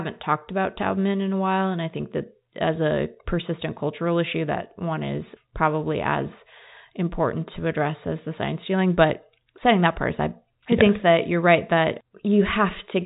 haven't talked about Taubman in a while. And I think that as a persistent cultural issue, that one is probably as important to address as the sign stealing. But setting that part aside, I yeah. think that you're right that you have to